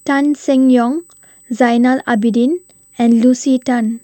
Tan Seng Yong Zainal Abidin and Lucy Tan